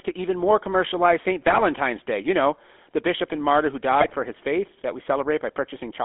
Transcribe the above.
to even more commercialized St. Valentine's Day. You know, the bishop and martyr who died for his faith that we celebrate by purchasing